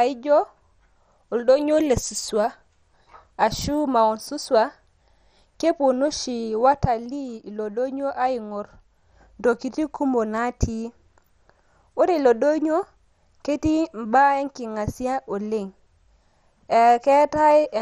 laijo, oldoinyio le Suswa ashu mount Suswa keponu oshi watalii ilo doinyio aing`orr ntokitin kumok natii. Ore ilo doinyio ketii im`baa enking`asia oleng. Eee keetai